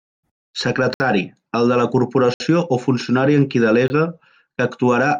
Secretari: el de la corporació o funcionari en qui delegue, que actuarà,